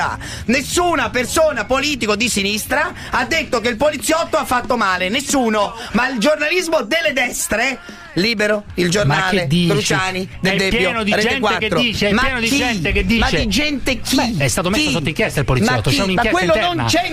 Nessuna persona politico di sinistra ha detto che il poliziotto ha fatto male, nessuno, ma il giornalismo delle destre Libero, Il Giornale, Cruciani, Del Debbio, Rete 4. Dice, è ma pieno di gente che dice. Ma di gente chi? Beh, è stato messo chi? sotto inchiesta il poliziotto, c'è un'inchiesta Ma quello interna. non